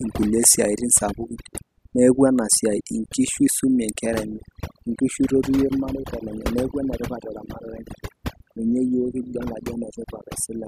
inkulie siaitin sapuki, neaku enesiai. Inkishu eisumie nkeraenye, nkishu eitotiyie ilmareita lenye. Neaku enetipat eramatare enkiteng', ninye yiook kidol ajo enetipat aisul